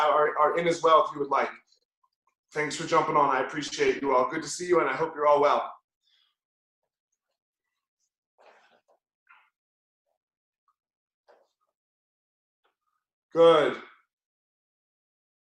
have, are, are in as well if you would like. Thanks for jumping on. I appreciate you all. Good to see you, and I hope you're all well. Good.